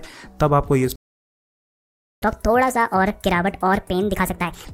तब आपको ये स्टॉक थोड़ा सा और गिरावट और पेन दिखा सकता है